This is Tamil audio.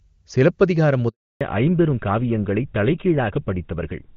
சிலப்பதிகாரம் ஐம்பெருங் காவியங்களைத் தலைகீழாகப் படித்தவர்கள்.